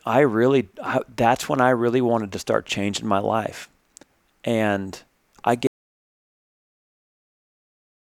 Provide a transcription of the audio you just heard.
I really, I, that's when I really wanted to start changing my life. And I gave